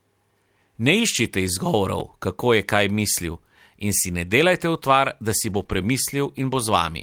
Ne iščite izgovorov, kako je kaj mislil, in si ne delajte utvar, da si bo premislil in bo z vami.